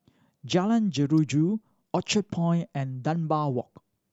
Jalan Jeruju Orchard Point and Dunbar Walk